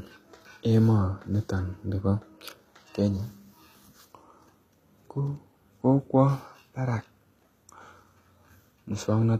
emoniton nibo kenya ko kokwo barak muswoknotetab